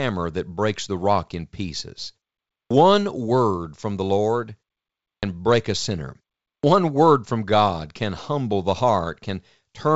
hammer that breaks the rock in pieces. One word from the Lord can break a sinner. One word from God can humble the heart, can